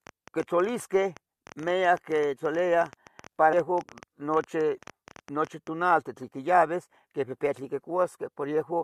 quitlulisqueh miyac quitlaleyah para yehuan nochi tonalten tlen quiyauis quipihpiyah tlen quicuasqueh por yehuan